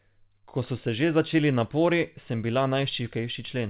Ko so se že začeli napori, sem bila najšibkejši člen.